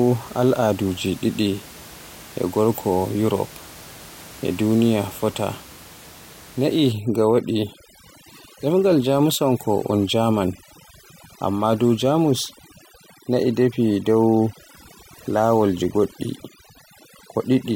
al'aduji ɗiɗi e gorko Yurop e duniya fota. Na'i ga waɗi. Demgal Jamusanko on "German". Amman dow Jamus, na'i dafi dow laawolji goɗɗi, ko ɗiɗi